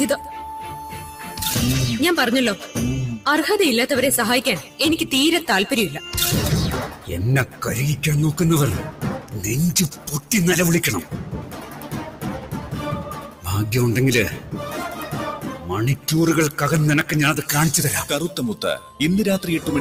സാധ്യത ഞാൻ പറഞ്ഞല്ലോ അർഹതയില്ലാത്തവരെ സഹായിക്കാൻ എനിക്ക് തീരെ താല്പര്യമില്ല എന്നെ കരയിക്കാൻ നോക്കുന്നവർ നെഞ്ചു പൊട്ടി നിലവിളിക്കണം ഭാഗ്യമുണ്ടെങ്കില് മണിക്കൂറുകൾക്കകം നിനക്ക് ഞാനത് കാണിച്ചു തരാം കറുത്ത മുത്ത് ഇന്ന് രാത്രി എട്ട്